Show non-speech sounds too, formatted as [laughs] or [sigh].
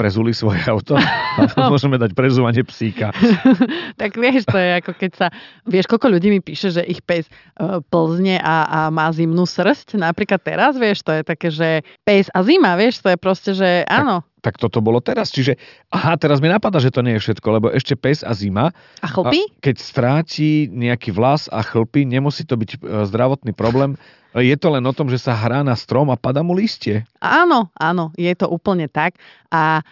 prezuli svoje auto, [laughs] no. môžeme dať prezúvanie psíka. [laughs] tak vieš, to je ako keď sa, vieš, koľko ľudí mi píše, že ich pes e, plzne a, a má zimnú srst? napríklad teraz, vieš, to je také, že pes a zima, vieš, to je proste, že áno. Tak tak toto bolo teraz. Čiže, aha, teraz mi napadá, že to nie je všetko, lebo ešte pes a zima. A chlpy? A keď stráti nejaký vlas a chlpy, nemusí to byť e, zdravotný problém. Je to len o tom, že sa hrá na strom a padá mu listie. Áno, áno, je to úplne tak. A e,